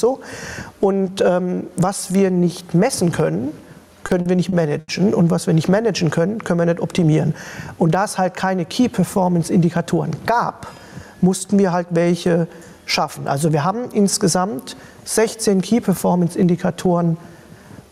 so. Und ähm, was wir nicht messen können, können wir nicht managen und was wir nicht managen können, können wir nicht optimieren. Und da es halt keine Key-Performance-Indikatoren gab, mussten wir halt welche schaffen. Also wir haben insgesamt 16 Key-Performance-Indikatoren